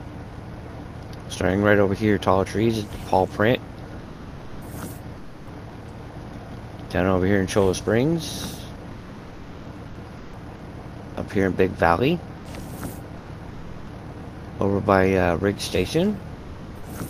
Starting right over here, tall trees, Paul Print. Down over here in Cholla Springs. Up here in Big Valley. Over by uh, Riggs Station.